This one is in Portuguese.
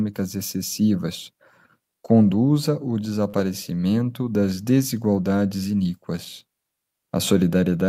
excessivas, conduza o desaparecimento das desigualdades iníquas. A solidariedade